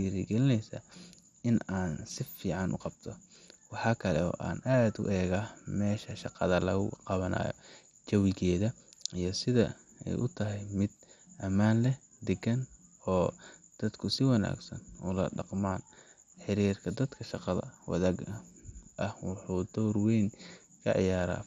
dhiirigelinaysaa in aan si fiican u qabto. Waxa kale oo aan aad u eegaa meesha shaqada lagu qabanayo, jawigeeda, iyo sida ay u tahay mid ammaan ah, deggan, oo dadku si wanaagsan ula dhaqmaan. Xiriirka dadka shaqada wadaaga ah wuxuu door weyn ka ciyaaraa